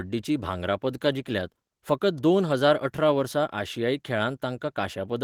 कबड्डीचीं भांगरा पदकां जिखल्यांत, फकत दोन हजार अठरा वर्सा आशियाई खेळांत तांकां कांश्या पदक